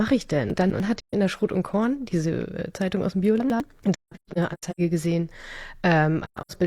mache ich denn? Und dann hatte in der Schrot und Korn, diese äh, Zeitung aus dem Bioladen, und da habe ich eine Anzeige gesehen, ähm, eine Ausbildung